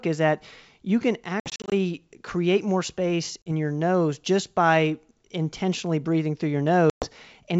is that you can actually create more space in your nose just by intentionally breathing through your nose, and